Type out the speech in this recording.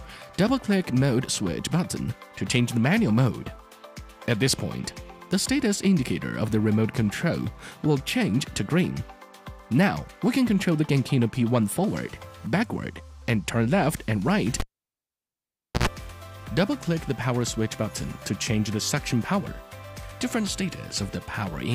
Double-click mode switch button to change the manual mode. At this point, the status indicator of the remote control will change to green. Now, we can control the Genkinno P1 forward, backward, and turn left and right Double-click the power switch button to change the suction power. Different status of the power